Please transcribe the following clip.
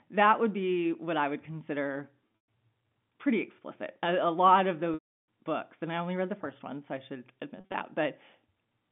that would be what I would consider pretty explicit. A, a, lot of those books, and I only read the first one, so I should admit that, but